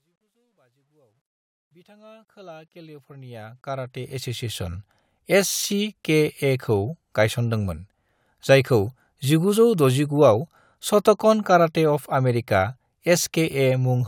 1959 आव, बिथाङा खोला कैलिफोर्निया कराटे एसोसिएशन (एससीकेए) खौ गायसनदोंमोन, जायखौ1969 आव Shotokan Karate of America (SKA) मुं